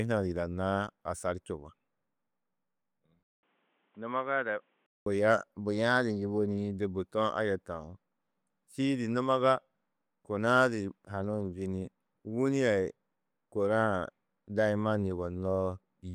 hunã du yidanãá, asar čubu. Numoga ada buya, buya-ã du njûwo ni de bôtu-ã aya tau, čîidi numaga kuna-ã du hanuũ njî ni, wûni a kôraa daiman yugonnoo,